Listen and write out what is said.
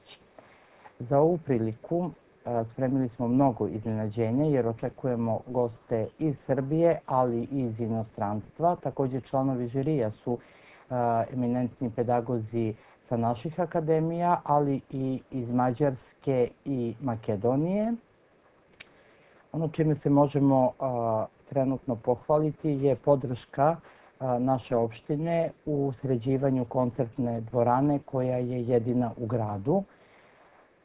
Za ovu priliku Spremili smo mnogo iznenađenja jer očekujemo goste iz Srbije, ali i iz inostranstva. Takođe članovi žirija su eminentni pedagozi sa naših akademija, ali i iz Mađarske i Makedonije. Ono čime se možemo trenutno pohvaliti je podrška naše opštine u sređivanju koncertne dvorane koja je jedina u gradu